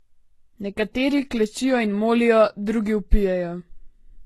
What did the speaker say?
Nekateri klečijo in molijo, drugi vpijejo.